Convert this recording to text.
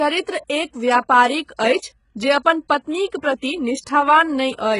चरित्र एक व्यापारीक अछि जे अपन पत्नीक प्रति निष्ठावान नहि